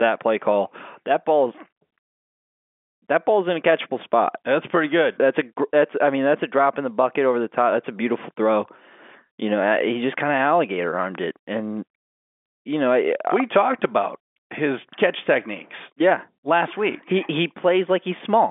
that play call. That ball's that ball's in a catchable spot. That's pretty good. That's a that's I mean that's a drop in the bucket over the top. That's a beautiful throw. You know, he just kind of alligator armed it, and you know, I, we talked about his catch techniques. Yeah, last week he he plays like he's small.